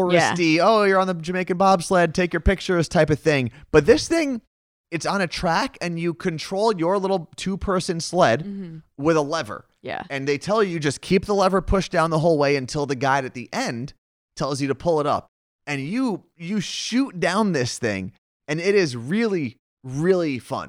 touristy, yeah. oh, you're on the Jamaican bobsled, take your pictures type of thing. But this thing, it's on a track and you control your little two person sled mm-hmm. with a lever. Yeah. And they tell you just keep the lever pushed down the whole way until the guide at the end tells you to pull it up. And you you shoot down this thing and it is really really fun.